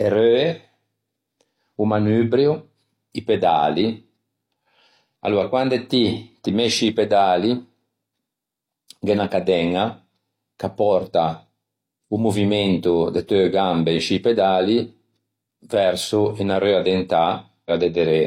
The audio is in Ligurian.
e reue, o manubrio, i pedali. Aloa quande ti ti mesci i pedali gh'é unna cadeña ch'a pòrta o movimento de teu gambe in scî pedali verso unna reua dentâ de derê.